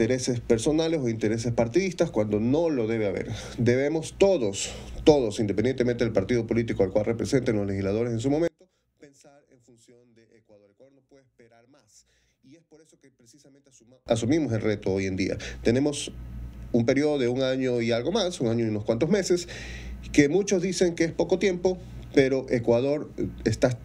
intereses personales o intereses partidistas cuando no lo debe haber. Debemos todos, todos, independientemente del partido político al cual representen los legisladores en su momento, pensar en función de Ecuador. Ecuador no puede esperar más. Y es por eso que precisamente asumimos el reto hoy en día. Tenemos un periodo de un año y algo más, un año y unos cuantos meses, que muchos dicen que es poco tiempo, pero Ecuador está